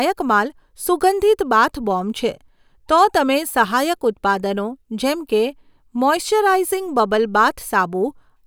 નાયક માલ સુગંધિત bath bomb છે, તો તમે સહાયક ઉત્પાદનો જેમ કે મૉઇસ્ચરાઈઝિંગ બબલ બાથ સાબુ